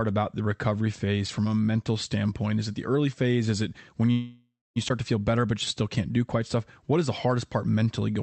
about the recovery phase from a mental standpoint? Is it the early phase? Is it when you start to feel better but you still can't do quite stuff? What is the hardest part mentally going